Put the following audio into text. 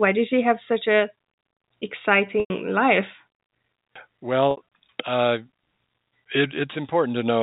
why did she have such a exciting life? Well, uh, it, it's important to